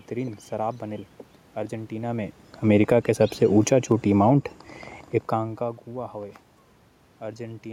हावय। अर्जेंटीना म Patagonia, Pampas, Andes जइसे कई क्षेत्र हावयं। अर्जेंटीना